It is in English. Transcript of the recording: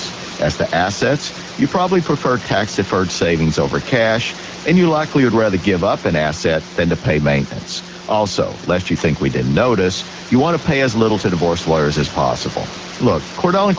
As to assets, you probably prefer tax deferred savings over cash, and you likely would rather give up an asset than to pay maintenance. Also, lest you think we didn't notice, you want to pay as little to divorce lawyers as possible possible. Look, Cordell and